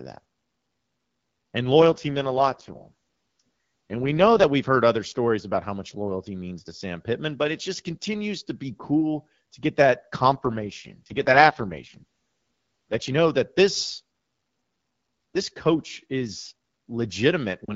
that. And loyalty meant a lot to him. And we know that we've heard other stories about how much loyalty means to Sam Pittman, but it just continues to be cool to get that confirmation, to get that affirmation that you know that this this coach is legitimate when